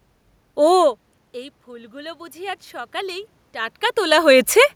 ওঃ! এই ফুলগুলো বুঝি আজ সকালেই টাটকা তোলা হয়েছে?